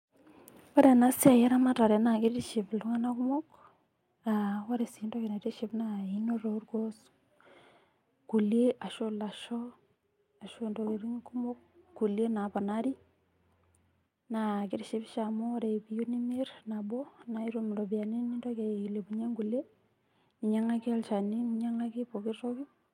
Ore ena siai eramata naa kitiship iltung'ana kumok, aa ore sii entoki naitiship naa einoto oolkuon kuliek ashu aa lasho, ashu aa intokini kumok kuliek naaponari naa kitishipisho amu ore piiyeu nimirr nabo naitum iropiyani nilepunyie inkuliek, ninyang'aki olchani, ninyang'aki pooki toki,